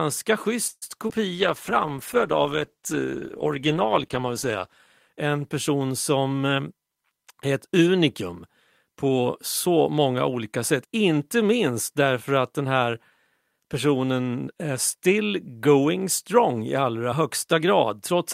ganska schysst kopia framförd av ett eh, original kan man väl säga. En person som eh, är ett unikum på så många olika sätt. Inte minst därför att den här personen är still going strong i allra högsta grad. Trots